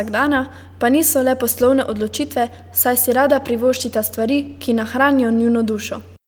vsakdana pa niso le poslovne odločitve, saj si rada privoščita stvari, ki nahranijo njuno dušo.